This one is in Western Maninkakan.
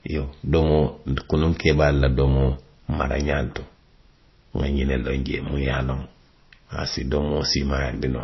Iyoo, domo kunuŋ keebaalu la domo, maraňaalu to. nŋa ňiŋ ne loŋ jee miŋ ye a loŋ a si domoo siimaayaandi noo